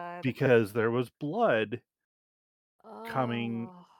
Because there was blood oh. coming